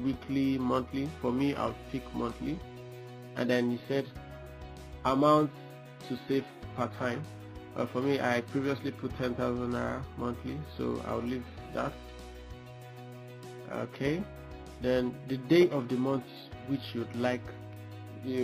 weekly monthly for me I'll pick monthly and then you said amount to save per time uh, for me I previously put 10,000 naira monthly so I'll leave that okay then the day of the month which you'd like the